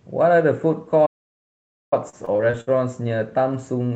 what are food courts or restaurants near Tham Soong